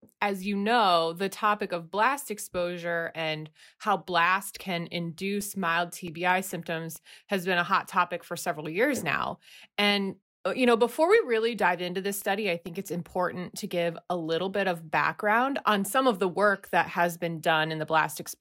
as you know, the topic of blast exposure and how blast can induce mild TBI symptoms has been a hot topic for several years now. And uh, you know, before we really dive into this study, I think it's important to give a little bit of background on some of the work that has been done in the blast